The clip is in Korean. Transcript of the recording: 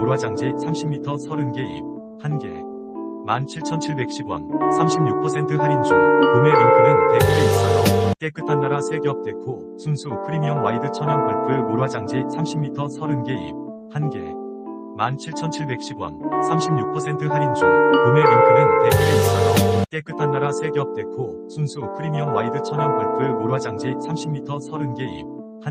모라장지 30m 30개 입 1개 17,710원 36% 할인 중 구매 링크는 댓글에 있어요. 깨끗한 나라 세겹 데코 순수 프리미엄 와이드 천연 벌프 모라장지 30m 30개 입 1개 17,710원 36% 할인 중 구매 링크는 댓글에 있어요. 깨끗한 나라 세겹 데코 순수 프리미엄 와이드 천연 벌프 모라장지 30m 30개 입